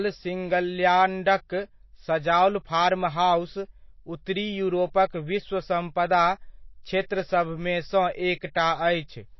हलसिङ्गल्याण्डक सजाओल फार्महाउस उत्तरी युरोपक विश्व सम्पदा क्षेत्रसभमेसँ एकटा अछि।